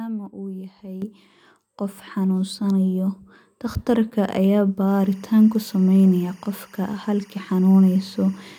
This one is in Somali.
uu yahay qof xanunsanayo, dhakhtarka ayaa baritaan ku sameynayaa qofka halka xanuneyso